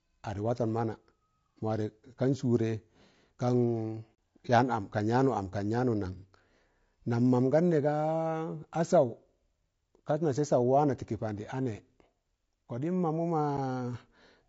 arị watọn mana mọ warẹ kan sụụrẹ kan yan am kamụ yaanụ am kan yaanụ nang? nam mam gan nẹ gaa a saụ, tak ne sẹ saụ waana tịkị pandị a nẹ, kọɗịm mamụ ma